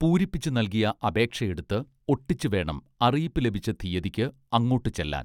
പൂരിപ്പിച്ചു നല്കിയ അപേക്ഷ എടുത്ത് ഒട്ടിച്ചു വേണം അറിയിപ്പു ലഭിച്ച തീയ്യതിക്ക് അങ്ങോട്ട് ചെല്ലാൻ